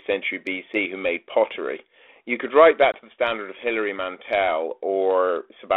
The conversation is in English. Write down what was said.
century BC who made pottery. You could write that to the standard of Hilary Mantel or Sebastian